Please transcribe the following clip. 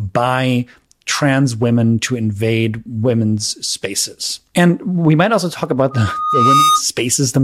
by trans women to invade women's spaces. And we might also talk about the, the women's spaces